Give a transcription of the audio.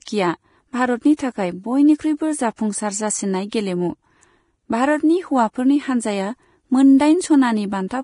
हकीया भारतनि थाखाय बयनिख्रुयबो जाफुंसार जासिन्नाय गेलेमु, भारतनि हौवाफोरनि हानजाया मोन दाइन सनानि